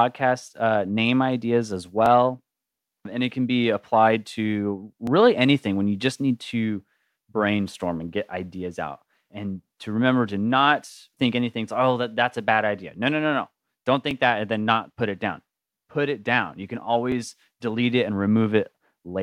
podcast uh, name ideas as well. And it can be applied to really anything when you just need to brainstorm and get ideas out. And to remember to not think anything's, oh, that, that's a bad idea. No, no, no, no. Don't think that and then not put it down. Put it down. You can always delete it and remove it